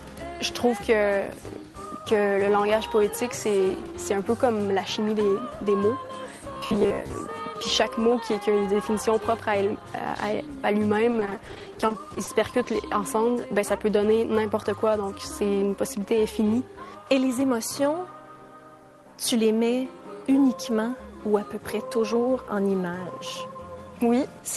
Je trouve que, que le langage poétique, c'est un peu comme la chimie des, des mots. Puis, euh, Puis chaque mot qui, a une définition propre à, à... lui-même, euh, quand ils se percutent ensemble, ben, ça peut donner n'importe quoi. Donc, c'est une possibilité infinie. Et les émotions tu les mets uniquement ou à peu près toujours en image. Oui. C'est